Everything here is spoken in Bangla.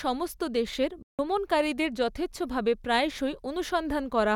সমস্ত দেশের ভ্রমণকারীদের যথেচ্ছভাবে প্রায়শই অনুসন্ধান করা